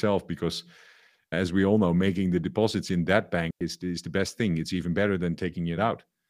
itself because as we all know, making the deposits in that bank is is the best thing. It's even better than taking it out.